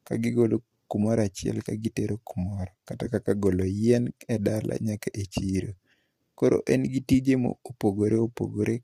ka gigolo kumoro achiel, ka gitero kumoro. Kata kaka golo yien e dala nyaka e chiro. Koro, en gi tije mopogore opogore